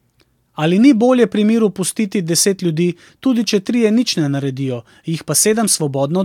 Ali ni bolje pri miru pustiti deset ljudi, tudi če trije nič ne naredijo, jih pa sedem svobodno